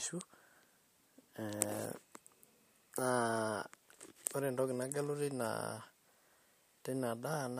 nkishu eh naa ore entoki nagelu teinaa teina daa